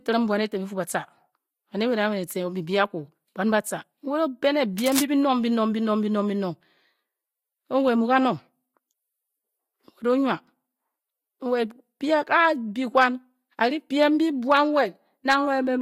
tiring buan eten bí fuú bǎ-tca Baned mbe m daa-man etce bi bii akwu-buam ba-tca nwed o-bé nè biem binong-bining binong-binong, nwed muu ga nong, nwed o-nwa nwed ge abii kwan a-ri biem mbi buan nwed-Nang